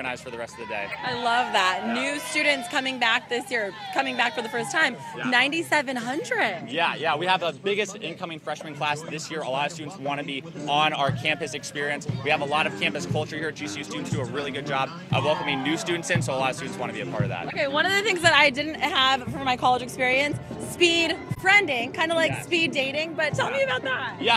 organized for the rest of the day. I love that. Yeah. New students coming back this year, coming back for the first time, yeah. 9,700. Yeah, yeah. We have the biggest incoming freshman class this year. A lot of students want to be on our campus experience. We have a lot of campus culture here. GCU students do a really good job of welcoming new students in, so a lot of students want to be a part of that. Okay, one of the things that I didn't have for my college experience, speed friending, kind of like yeah. speed dating but tell me about that. Yeah,